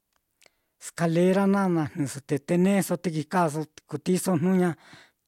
Escalera naá na jnɨso te teneso te kii kaaso kotiso jnu ñatu